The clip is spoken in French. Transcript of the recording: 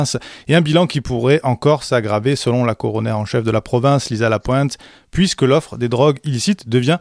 Et un bilan qui pourrait encore s'aggraver selon la coroner en chef de la province, Lisa Lapointe, puisque l'offre des drogues illicites devient